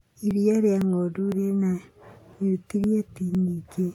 Iria ria ng'ondu rĩna niutrienti nyingĩ.